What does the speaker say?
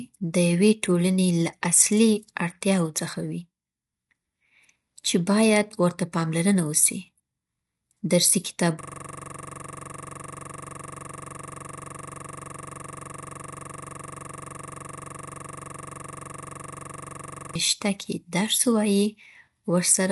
د یوې ټولني له اصلي اړتیاوو څخه دي، چې باید ورته پاملرنه وسي. درسي کتابونه رشته کې درس ووایې ورسره